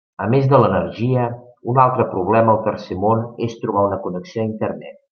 A més de l'energia, un altre problema al tercer món és trobar una connexió a Internet.